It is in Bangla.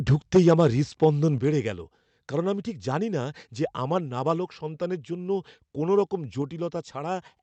ঢুকতেই আমার হৃদস্পন্দন বেড়ে গেলো, কারণ আমি ঠিক জানিনা যে আমার নাবালক সন্তানের জন্য কোনোরকম জটিলতা ছাড়া